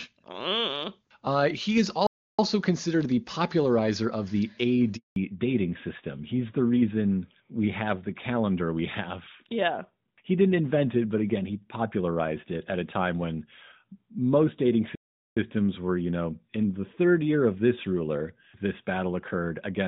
Mm. Uh, he is also considered the popularizer of the AD dating system. He's the reason we have the calendar we have. Yeah. He didn't invent it, but again, he popularized it at a time when most dating systems were, you know, in the third year of this ruler, this battle occurred against this other